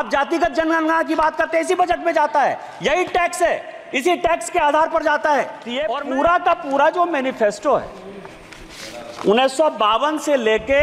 आप जातिगत जनगणना की बात करते हैं इसी बजट में जाता है यही टैक्स है इसी टैक्स के आधार पर जाता है तो और पूरा का पूरा जो मैनिफेस्टो है उन्नीस से लेके